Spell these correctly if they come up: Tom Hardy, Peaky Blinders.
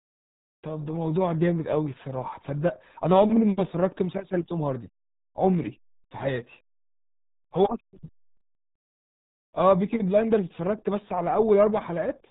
طب ده موضوع جامد قوي الصراحه تصدق انا عمري ما اتفرجت مسلسل توم هاردي عمري في حياتي هو اصلا اه بيكي بلايندرز اتفرجت بس على اول اربع حلقات